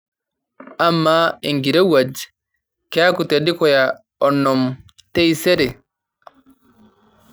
amaa enkirowuaj keeku tedukuya onom taisere